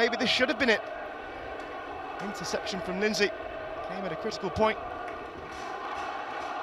Maybe this should have been it. Interception from Lindsay. Came at a critical point.